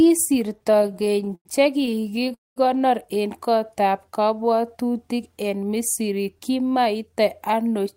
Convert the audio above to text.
sirto keny chekigikonor en koot-ap kabwatutik en Misiri , kimeita ano